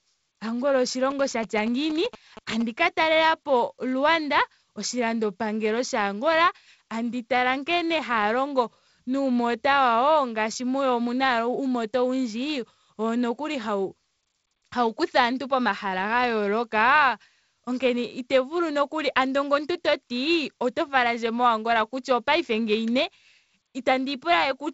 angola oshilongo shatya ngiini. tabdi ka talelapo luanda. oshilandopangelo sha angola. tandi tala nkene haya longo nuumota wawo. ngaashi muyo omuna ashike uumota owundji owo nokuli hawu kutha kutha aantu pomahala ga yooloka. Onkene ite vulu nokuli andola ngele omuntu toti oot falandje mo angola kutya opaife ngeyi ne itandiipula we